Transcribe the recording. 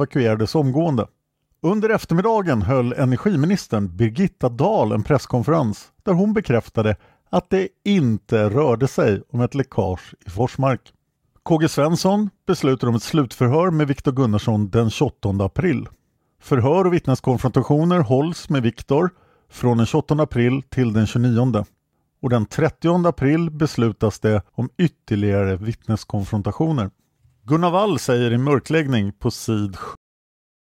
evakuerades omgående. Under eftermiddagen höll energiministern Birgitta Dahl en presskonferens där hon bekräftade att det inte rörde sig om ett läckage i Forsmark. KG Svensson beslutade om ett slutförhör med Viktor Gunnarsson den 28 april. Förhör och vittneskonfrontationer hålls med Viktor från den 28 april till den 29 och den 30 april beslutas det om ytterligare vittneskonfrontationer. Gunnar Wall säger i mörkläggning på sid